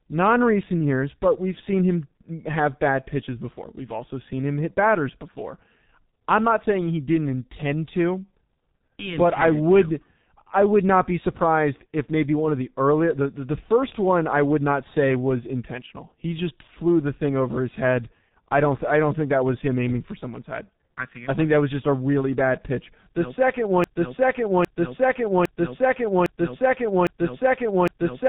Non recent years, but we've seen him have bad pitches before. We've also seen him hit batters before. I'm not saying he didn't intend to, he but I would to. I would not be surprised if maybe one of the earlier the, the, the first one I would not say was intentional. He just flew the thing over his head. I don't th- I don't think that was him aiming for someone's head. I think. I was. think that was just a really bad pitch. The nope. second one